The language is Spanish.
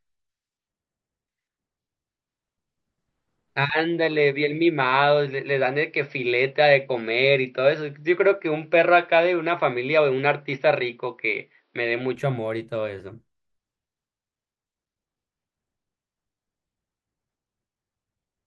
Ándale, bien mimados, le, le dan de que fileta de comer y todo eso. Yo creo que un perro acá de una familia o de un artista rico que me dé mucho amor y todo eso.